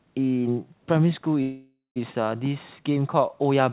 in primary school is uh this game called